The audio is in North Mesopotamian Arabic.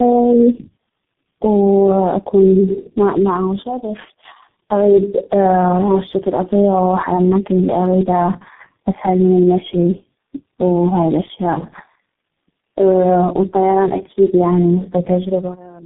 غيغي و اكون ما انغشع اغيد هشكل اطيغ و اغوح عل اماكن الي اغيدا اسهل من المشي و هاي الاشياء و الطيران اكيد يعني كتجربة غيغ